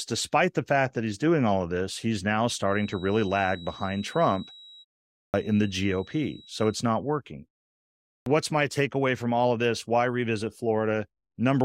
despite the fact that he's doing all of this he's now starting to really lag behind trump uh, in the gop so it's not working what's my takeaway from all of this why revisit florida number